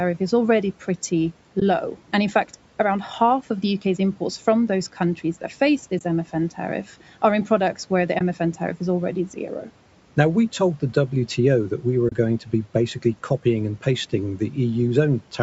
tariff is already pretty low. And in fact, around half of the UK's imports from those countries that face this MFN tariff are in products where the MFN tariff is already zero. Now, we told the WTO that we were going to be basically copying and pasting the EU's own